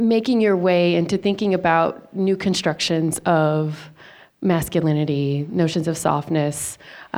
making your way into thinking about new constructions of masculinity, notions of softness.